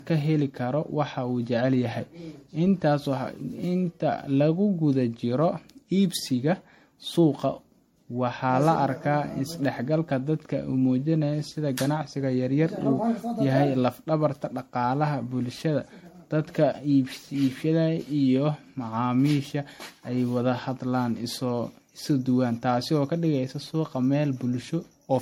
ka heli karo waxa uu jecel yahay. Inta lagu guda jiro iibsiga suuqa, waxaa la arkaa is dhexgalka dadka oo muujinaya sida ganacsiga yaryar uu u yahay laf-dhabarta dhaqaalaha bulshada. Dadka iibiyayaasha iyo macaamiisha ayaa wada hadla, isu soo dhowaan, taas oo ka dhigaysa suuqa meel bulsho oo